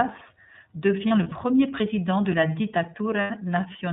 devient le premier président de la Ditadura Nacional.